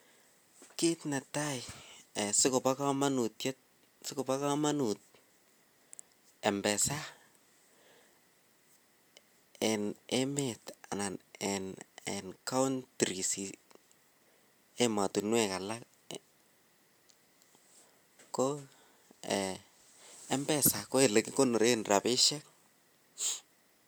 Kit netai asi kobo kamanut mpesa en emet anan emotinwek alak ko mpesa ko ole kigonoren rabisiek